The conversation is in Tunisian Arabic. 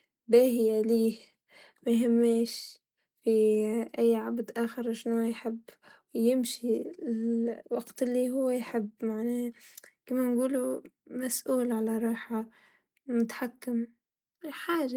باهيا ليه، ميهماش ي عبد آخر شنو يحب، يمشي الوقت لهو يحب معناه كيما نقولو مسؤول على روحو متحكم في حاجه